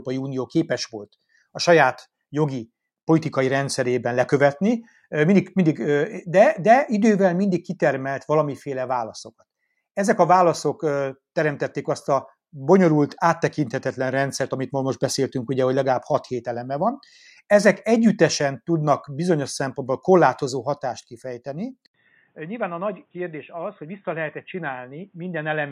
Európai Unió képes volt a saját jogi politikai rendszerében lekövetni, mindig, mindig, de, de idővel mindig kitermelt valamiféle válaszokat. Ezek a válaszok teremtették azt a bonyolult, áttekinthetetlen rendszert, amit ma most beszéltünk, ugye, hogy legalább 6-7 eleme van ezek együttesen tudnak bizonyos szempontból korlátozó hatást kifejteni. Nyilván a nagy kérdés az, hogy vissza lehet-e csinálni minden